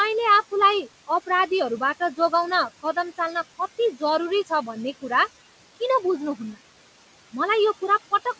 तपाईँले आफूलाई अपराधीहरूबाट जोगाउन कदम चाल्न कति जरुरी छ भन्ने कुरा किन बुझ्नुहुन्न? मलाई यो कुरा पटक्क